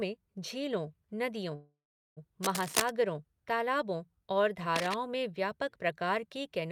में झीलों, नदियों, महासागरों, तालाबों और धाराओं में व्यापक प्रकार की